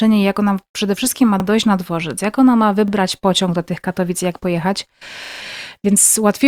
jak ona przede wszystkim ma dojść na dworzec, jak ona ma wybrać pociąg do tych Katowic, jak pojechać. Więc łatwiejszą